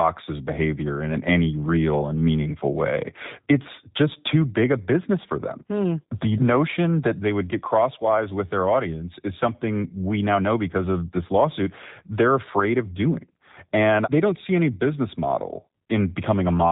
Fox's behavior in any real and meaningful way. It's just too big a business for them. Hmm. The notion that they would get crosswise with their audience is something we now know because of this lawsuit they're afraid of doing. And they don't see any business model in becoming a